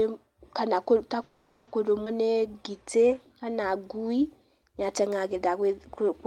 kana ta kũrũmwo nĩ ngite kana ngui, nĩ ateng'agĩra